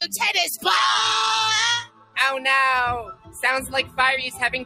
tennis ball! Oh no! Sounds like Firey's having